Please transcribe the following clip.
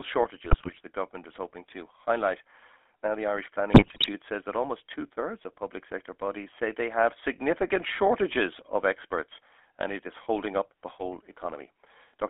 shortages, which the government is hoping to highlight. Now, the Irish Planning Institute says that almost two thirds of public sector bodies say they have significant shortages of experts and it is holding up the whole economy. Dr.